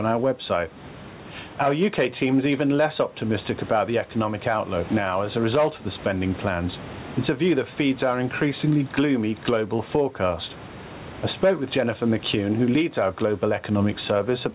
on our website. Our UK team is even less optimistic about the economic outlook now as a result of the spending plans. It's a view that feeds our increasingly gloomy global forecast. I spoke with Jennifer McKeown, who leads our global economic service,